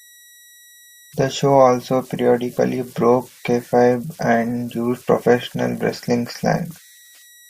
The show also periodically broke kayfabe and used professional wrestling slang.